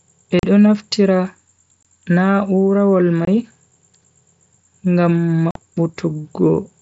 Bedo naftira na'urawol mai ngam mabbutuggo